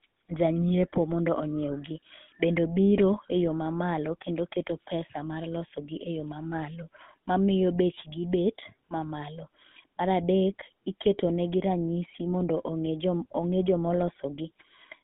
janyiepo mondo onyiew gi, bende biro e yo mamalo kendo keto pesa mar loso gi e yoo mamalo mamiyo bech gi bet mamalo . Mar adek, iketo ne gi ranyisi mondo ong'e jom ong'e jomolosogi